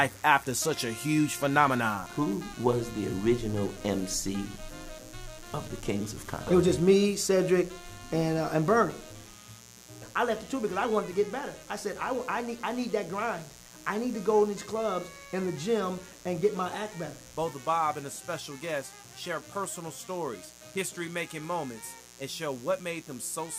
life after such a huge phenomenon. Who was the original MC of the Kings of Comedy? It was just me, Cedric, and, uh, and Bernie. I left the tour because I wanted to get better. I said, I, I, need, I need that grind. I need to go in these clubs and the gym and get my act better. Both Bob and a special guest share personal stories, history making moments, and share what made them so